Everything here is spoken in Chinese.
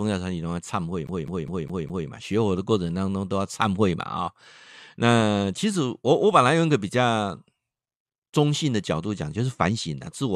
教团体都在忏悔嘛，学佛的过程当中都要忏悔嘛啊。那其实我我本来用一个比较。中性的角度讲，就是反省啊，自我